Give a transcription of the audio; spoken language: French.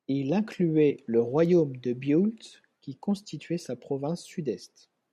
Il incluait le royaume de Buellt qui constituait sa province sud-est.